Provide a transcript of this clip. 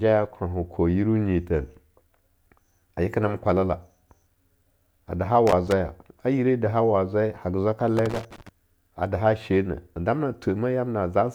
jaya kaunna kwou yira nyithen a yekena ma kwalala, a daha wa zwaya, a yireye daha wa zwai haga zwa kallaiga, a daha she na'a, a damna thwe ma yamna na zan